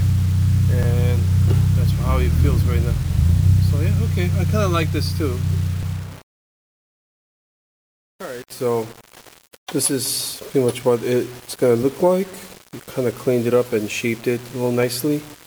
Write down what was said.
And how it feels right now. So yeah, okay, I kind of like this too. Uh, All right, so this is pretty much what it's gonna look like. kind of cleaned it up and shaped it a little nicely.